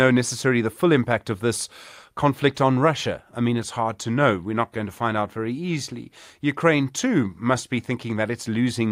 necessarily the full impact of this conflict on Russia. I mean, it's hard to know. We're not going to find out very easily. Ukraine too must be thinking that it's losing